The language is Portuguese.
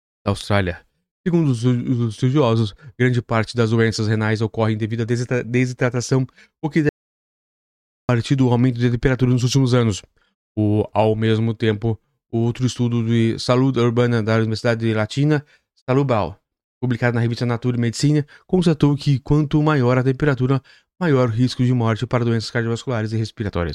da Austrália. Segundo os, os estudiosos, grande parte das doenças renais ocorrem devido à desidratação, o que deve partir do aumento de temperatura nos últimos anos. O, ao mesmo tempo, outro estudo de saúde urbana da Universidade Latina, Salubal, publicado na revista Nature Medicine, constatou que quanto maior a temperatura, maior o risco de morte para doenças cardiovasculares e respiratórias.